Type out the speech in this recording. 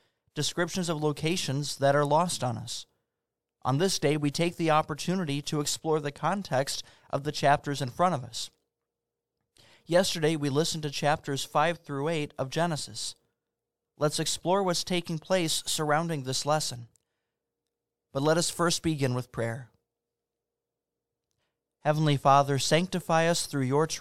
descriptions of locations that are lost on us. On this day, we take the opportunity to explore the context of the chapters in front of us. Yesterday, we listened to chapters 5 through 8 of Genesis. Let's explore what's taking place surrounding this lesson. But let us first begin with prayer. Heavenly Father, sanctify us through your